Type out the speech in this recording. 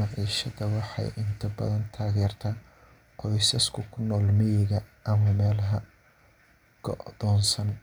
maciishada waxay inta badan taageertaa qoysaska ku nool miyiga ama meelaha go'doonsan.